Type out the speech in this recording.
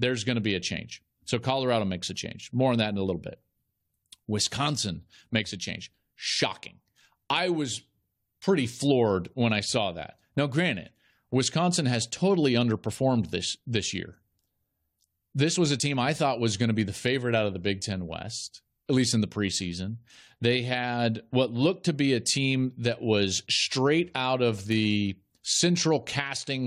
there's going to be a change. So Colorado makes a change. More on that in a little bit. Wisconsin makes a change. Shocking. I was pretty floored when I saw that. Now, granted, Wisconsin has totally underperformed this this year. This was a team I thought was going to be the favorite out of the Big 10 West, at least in the preseason. They had what looked to be a team that was straight out of the central casting